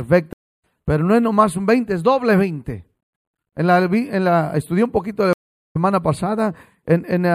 perfecta. Pero no es nomás un 20, es doble 20. En la, en estudié un poquito de semana pasada. En,